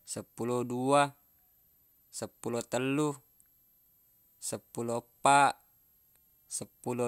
seppulo dua seppulo tellu seppulo eppa seppulo